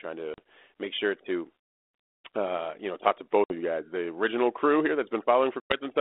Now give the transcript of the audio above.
trying to make sure to. Uh, you know, talk to both you guys, the original crew here that's been following for some